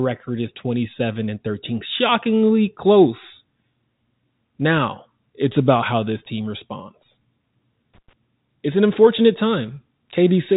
record is 27 and 13. Shockingly close. Now, it's about how this team responds. It's an unfortunate time. KD sitting